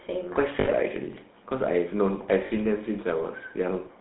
quite sad lah actually cause I've known I've seen them since I was young